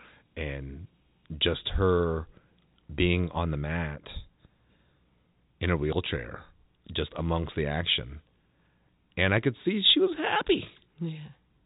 and just her being on the mat in a wheelchair just amongst the action. And I could see she was happy. Yeah.